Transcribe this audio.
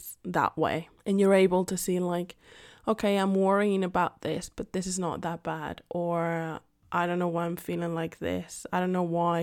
that way. And you're able to see, like, okay, I'm worrying about this, but this is not that bad. Or I don't know why I'm feeling like this. I don't know why